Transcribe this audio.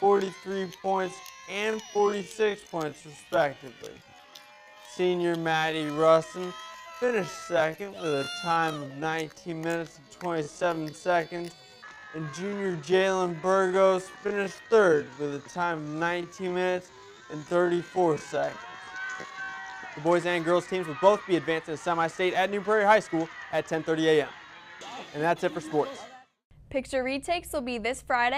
43 points and 46 points respectively. Senior Maddie Russin finished second with a time of 19 minutes and 27 seconds, and junior Jalen Burgos finished third with a time of 19 minutes and 34 seconds. The boys and girls teams will both be advancing to semi-state at New Prairie High School at 10.30 a.m. And that's it for sports. Picture retakes will be this Friday